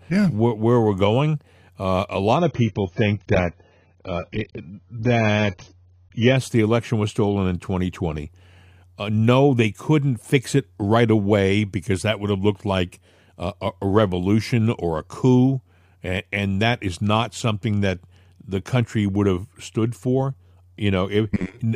yeah. wh- where we're going. Uh, a lot of people think that uh, it, that yes, the election was stolen in 2020. Uh, no, they couldn't fix it right away because that would have looked like a, a, revolution or a coup, and, and, that is not something that the country would have stood for. You know, if